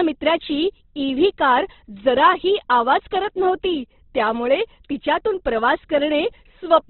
मित्राची E. V. Car जराही आवाज करत नव्हती त्यामुळे तिच्यातून प्रवास करणे